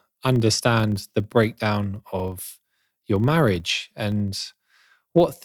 understand the breakdown of your marriage and what